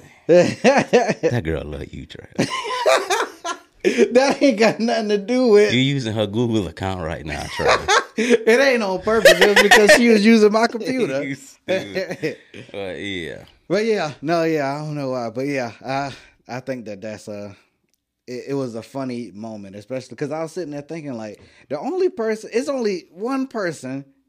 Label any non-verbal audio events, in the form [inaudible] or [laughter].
[laughs] that girl love you, Trey. [laughs] [laughs] that ain't got nothing to do with. You're using her Google account right now, Trey. [laughs] it ain't on purpose. It was because she was using my computer. uh, [laughs] yeah. But yeah, no, yeah, I don't know why, but yeah, I I think that that's a. It, it was a funny moment, especially because I was sitting there thinking, like, the only person, it's only one person